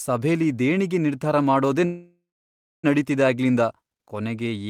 ಸಭೆಲಿ ದೇಣಿಗೆ ನಿರ್ಧಾರ ಮಾಡೋದೇ ನಡೀತಿದೆ ಆಗ್ಲಿಂದ.. ಕೊನೆಗೆ